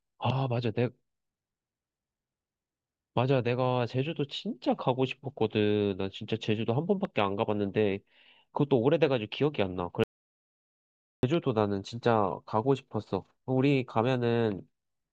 아, 맞아. 내, 맞아. 내가 제주도 진짜 가고 싶었거든. 난 진짜 제주도 한 번밖에 안 가봤는데, 그것도 오래돼가지고 기억이 안 나. 제주도 나는 진짜 가고 싶었어. 우리 가면은